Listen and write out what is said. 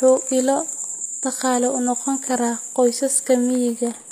ilo dhaqaale u noqon karaa qoysaska miyiga.